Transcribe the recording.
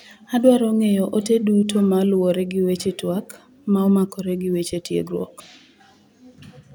Adwaro ng'eyo ote duto ma oluwore gi weche tuak ma omakore gi weche tiegruok.